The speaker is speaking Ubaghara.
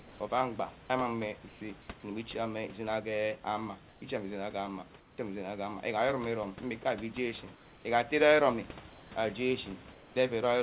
oven mba arí magme ise uwer ísume íre îchigerme ka ama. uchet mi uchiga ke ama. ígaha írome írome nje eshin. egaí ette írom írom aj́e echin euí rome